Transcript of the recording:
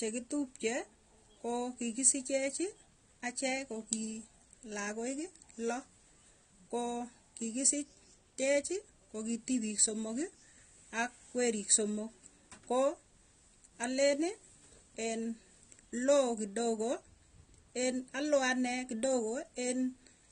chekitupche ko kikisichechi, achek kokii lakoiki loo. Koo kikisich echi kokii tipik somoki ak werik somok. Ko aleni en loo kidogo, en aloo anee kidogo en